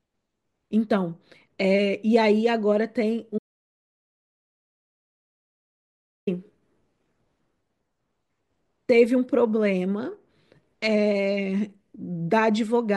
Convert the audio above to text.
Então, é, e aí agora tem um, oi, teve um problema é, da advogada